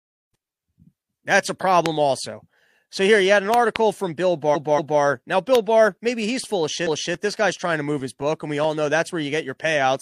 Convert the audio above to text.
that's a problem also. So here you had an article from Bill Barr. Now, Bill Barr, maybe he's full of shit. This guy's trying to move his book, and we all know that's where you get your payouts